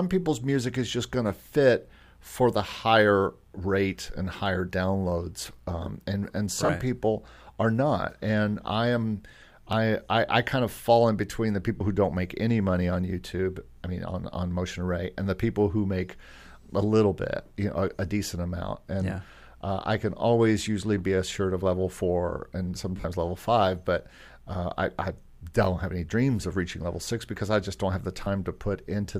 people's music is just going to fit for the higher rate and higher downloads, um, and and some right. people are not. And I am, I, I, I kind of fall in between the people who don't make any money on YouTube. I mean, on on Motion Array, and the people who make a little bit, you know, a, a decent amount, and. Yeah. Uh, I can always usually be assured of level four and sometimes level five, but uh, I, I don't have any dreams of reaching level six because I just don't have the time to put into